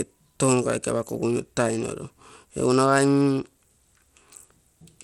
tounokaike apakokuino tainoro. Egu nagai mm